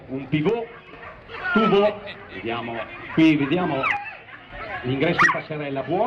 un pivot tubo, vediamo, qui vediamo l'ingresso in passerella buona,